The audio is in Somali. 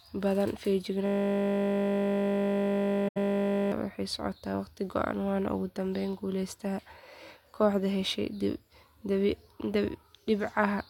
badan feejignaan waxay socotaa waqti go’an waxaana ugu dambeyn guuleysta kooxda heshay dhibcaha